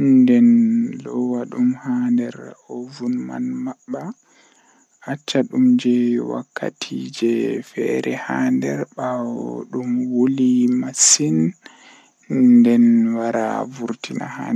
goɗɗum ngol, Wala e ɗuum fota